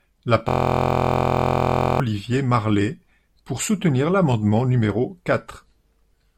La Olivier Marleix, pour soutenir l’amendement numéro quatre.